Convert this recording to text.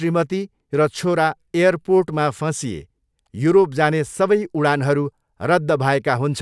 श्रीमती र छोरा एयरपोर्टमा फँसिए, युरोप जाने सबै उडानहरू रद्द भएका